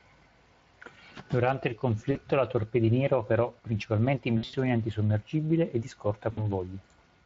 Durante il conflitto la torpediniera operò principalmente in missioni antisommergibile e di scorta convogli.